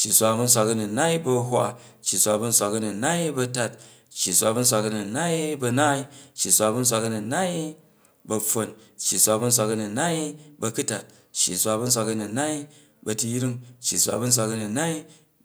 cci swa ba̱ nswak a̱nunai bu̱ a̱hwa. cci swa ba̱ nswak a̱nunai bu̱ a̱tat. cci swa ba̱ nswak a̱nunai bu̱ a̱naai. cci swa ba̱ nswak a̱nunai bu̱ a̱pffon. cci swa ba̱ nswak a̱nunai bu̱ a̱kutat. cci swa ba̱ nswak a̱nunai bu̱ a̱tuyring. cci swa ba̱ nswak a̱nunai